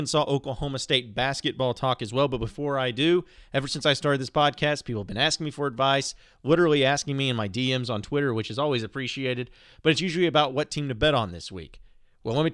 Oklahoma State basketball talk as well. But before I do, ever since I started this podcast, people have been asking me for advice, literally asking me in my DMs on Twitter, which is always appreciated. But it's usually about what team to bet on this week. Well, let me